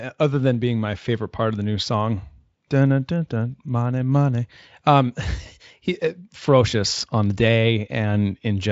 other than being my favorite part of the new song, dun dun dun, dun money money, um, he uh, ferocious on the day and in